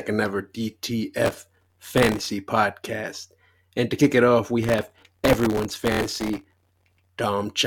second ever DTF Fantasy Podcast. And to kick it off, we have everyone's fantasy, Dom